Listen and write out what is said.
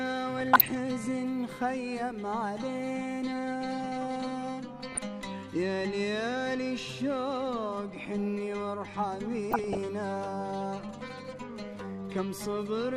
والحزن خيم علينا يا ليالي الشوق حني وارحمينا كم صبرنا